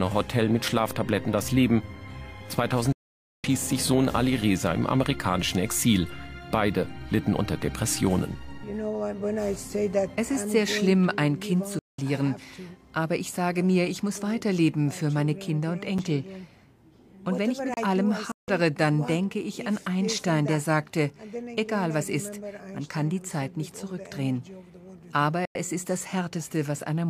Hotel mit Schlaftabletten das Leben. 2011 erschießt sich Sohn Ali Reza im amerikanischen Exil. Beide litten unter Depressionen. Es ist sehr schlimm, ein Kind zu verlieren. Aber ich sage mir, ich muss weiterleben für meine Kinder und Enkel. Und wenn ich mit allem hadere, dann denke ich an Einstein, der sagte, egal was ist, man kann die Zeit nicht zurückdrehen. Aber es ist das Härteste, was einer